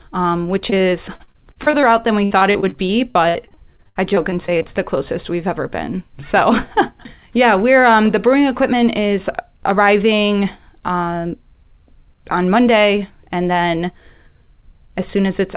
um, which is further out than we thought it would be, but I joke and say it's the closest we've ever been. So, yeah, we're um, the brewing equipment is arriving um, on Monday, and then as soon as it's